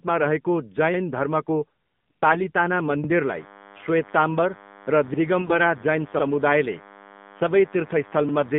रहेको जैन धर्मको पालिताना मन्दिरलाई श्वेताम्बर र दिगम्बरा जैन समुदायले सबै तीर्थस्थलमध्ये